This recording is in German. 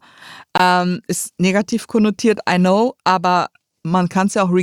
Ähm, ist negativ konnotiert, I know, aber man kann es ja auch